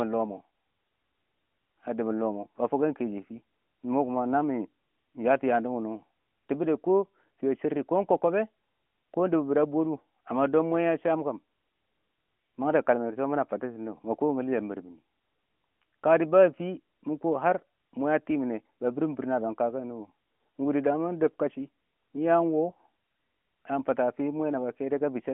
lɔ mɔ, a dʊbʊm lɔ mɔ ba fʊkkɛn kɛshɛ fɪ, mɔ na mɪ ya tɔ yaam dɪ wʊ nɔ wɔ. Dʊbɪ dɛ kɔ fɪ a shɛr dɪ, kɔ ɪng kob kɔ bɛ, kɔ ɪng dʊbɔ bɪ na bɔdʊ, mwɛɛ yɛ sham kam, mang dɛ kalmɛ dɪ shɔ mɪna fattɪn shɪn dɔ ma kɔ shɛ a mɛr mɪ nɪ. ka dɪ ba fɪ, mɪ kɔ mwɛɛ a tɪ mɪnɛ ba bɪrɪm bɪrɪm nabɪyang kakɛ wʊnɪ kɔ, mɪ wɪ ɪng dəb katshɪ, ɪng ya ɪng wɔ, ya fatɔ a fɪ mwɛɛ na ba kɛ dʊ kɛ, ka fii shɛlɛ